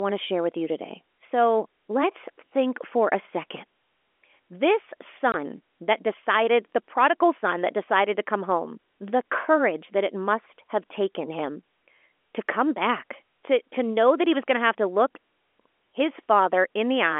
want to share with you today. So Let's think for a second. This son that decided, the prodigal son that decided to come home, the courage that it must have taken him to come back, to, to know that he was going to have to look his father in the